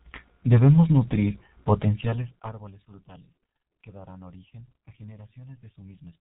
Debemos nutrir "potenciales árboles frutales", que darán origen a generaciones de su misma